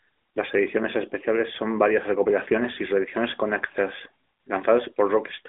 Las ediciones especiales son varias recopilaciones y reediciones con extras, lanzadas por Rockstar